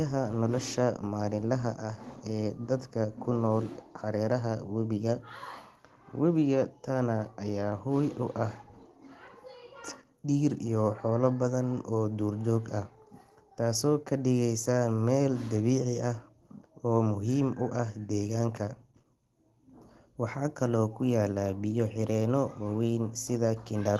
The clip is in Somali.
biyaha nolosha maalinlaha ah ee dadka ku nool hareeraha webiga. Webiga Tana ayaa hoy u ah dhir iyo xoolo badan oo duurjoog ah, taasoo ka dhigaysa meel dabiici ah oo muhiim u ah deegaanka. Waxaa kaloo ku yaalla biyo xireenno waaweyn sida Kindaruma,